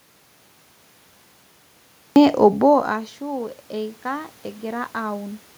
obo ashu eika ingira aaun